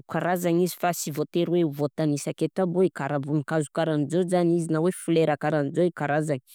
karazagna izy fa sy voatery ho voatanisa aketo aby hoe karaha voninkazo karanjô zany izy na hoe folera karanjô karaha zany